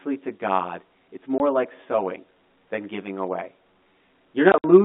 to God, it's more like sowing than giving away. You're not losing